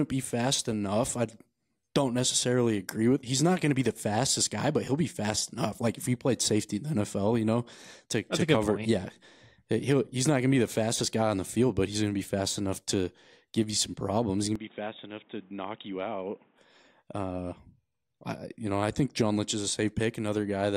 be fast enough. I don't necessarily agree with. He's not going to be the fastest guy, but he'll be fast enough. Like if he played safety in the NFL, you know, to, to cover. Yeah. He'll, he's not going to be the fastest guy on the field, but he's going to be fast enough to give you some problems. He's going to be fast enough to knock you out. Uh, I, you know, I think John Lynch is a safe pick. Another guy